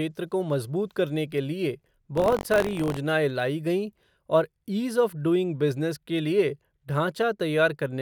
क्षेत्र को मजबूत करने के लिए बहुत सारी योजनाएं लाई गईं और ईज़ ऑफ़ डूइंग बिज़नेस के लिए ढांचा तैयार करने